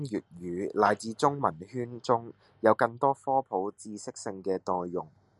粵語乃至中文圈中有更多科普知識性嘅內容